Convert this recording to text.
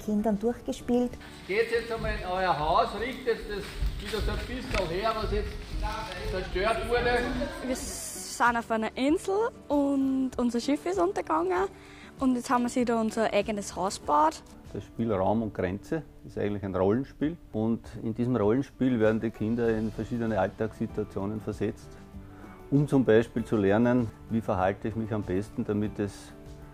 Kindern durchgespielt. Geht jetzt einmal in euer Haus, richtet das wieder so ein bisschen her, was jetzt zerstört wurde. Wir sind auf einer Insel und unser Schiff ist untergegangen und jetzt haben wir hier unser eigenes Haus gebaut. Das Spiel Raum und Grenze ist eigentlich ein Rollenspiel und in diesem Rollenspiel werden die Kinder in verschiedene Alltagssituationen versetzt, um zum Beispiel zu lernen, wie verhalte ich mich am besten, damit es